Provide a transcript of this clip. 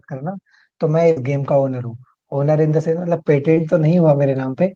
करूँ ना तो मैं इस गेम का ओनर हूँ ओनर इन द सेंस मतलब पेटेंट तो नहीं हुआ मेरे नाम पे